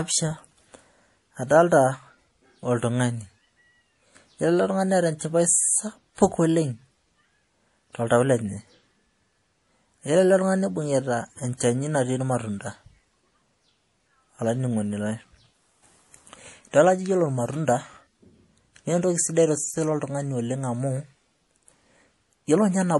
tenapisha adolita oltungani ore eletungani neeta enchipae sapuk oleng toltau lenye ore eletungani nibungita enchanu natii irmatunda ore irmatunda nentoki sidai tenkishui oltungani amu ore